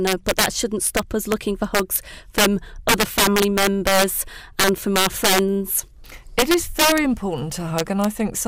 but that shouldn't stop us looking for hugs from other family members and from our friends. It is very important to hug, and I think